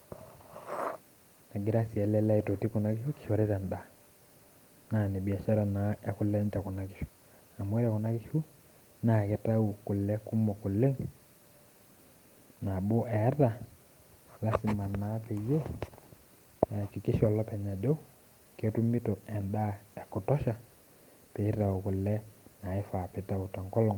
Negira si ele lee aitoti kuna kishu kishorita endaa. Na nebiashara naa ekule nche kuna kishu. Amu ore kuna kishu, kitau kule kumok oleng, nabo eeta lasima naa peyie eakikisha olopeny ajo, ketumito endaa ekutosha, pitau kule naifaa pitau tenkolong